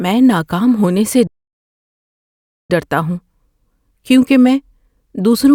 میں ناکام ہونے سے ڈرتا ہوں کیونکہ میں دوسروں